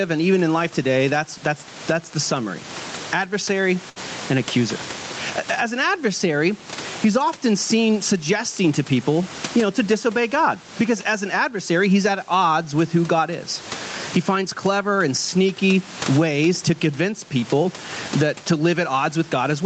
and even in life today, that's, that's that's the summary adversary and accuser. As an adversary, he's often seen suggesting to people, you know, to disobey God, because as an adversary, he's at odds with who God is. He finds clever and sneaky ways to convince people that to live at odds with God as